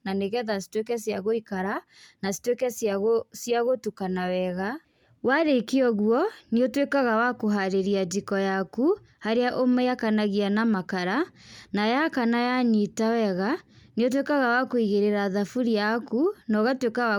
na nĩgetha cituĩke cia gũikara, na cituĩke cia gũ cia gũtukana wega, warĩkia ũguo, nĩũtuĩkaga wa kũharĩrĩa jiko yaku, harĩa ũmĩakanagia na makara, na yakana yanyita wega, nĩũtuĩkaga wa kũigĩrĩra thaburia yaku, na ũgatuĩka wa